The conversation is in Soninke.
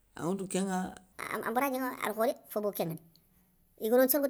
anŋetou kénŋa abaradié ŋa a rokho dé, fo bogou kénŋa dé. Igoro sorogo